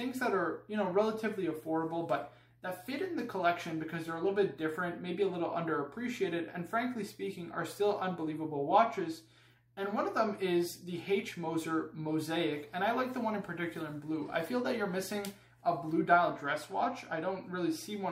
things that are, you know, relatively affordable, but that fit in the collection because they're a little bit different, maybe a little underappreciated, and frankly speaking, are still unbelievable watches. And one of them is the H. Moser Mosaic, and I like the one in particular in blue. I feel that you're missing a blue dial dress watch. I don't really see one